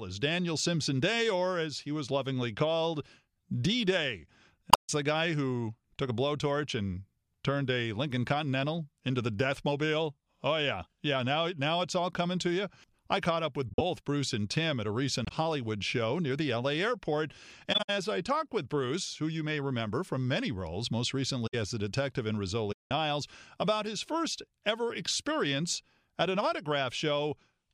is Daniel Simpson Day, or as he was lovingly called, D Day. That's the guy who took a blowtorch and turned a Lincoln Continental into the Deathmobile. Oh yeah, yeah. Now, now it's all coming to you. I caught up with both Bruce and Tim at a recent Hollywood show near the LA airport, and as I talked with Bruce, who you may remember from many roles, most recently as the detective in Rizzoli and Isles, about his first ever experience at an autograph show,